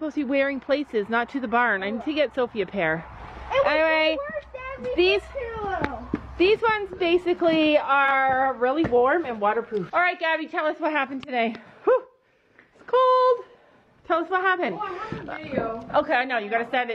supposed to be wearing places, not to the barn. I need to get Sophie a pair anyway, these these ones basically are really warm and waterproof. All right, Gabby, tell us what happened today. Whew, it's cold. Tell us what happened. Oh, I have a video. Okay, I know. You got to send